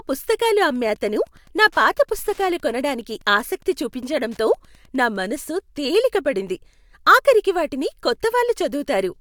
పుస్తకాలు అమ్మే అతను నా పాత పుస్తకాల కొనడానికి ఆసక్తి చూపించడంతో నా మనసు తేలిక పడింది, ఆఖరికి వాటిని కొత్తవాళ్ళు చదువుతారు.